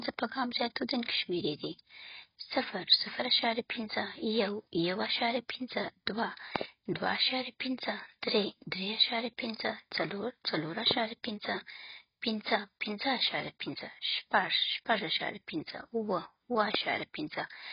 په ګام زیاتېدونکي شمېرې دي: صفر صفر اعشاريه پنځه یو یو اعشاريه پنځه دوه دوه اعشاريه پنځه درې درې اعشاريه پنځه څلور څلور اعشاريه پنځه پنځه پنځه اعشاريه پنځه شپږ شپږ اعشاريه پنځه اووه اووه اعشاريه پنځه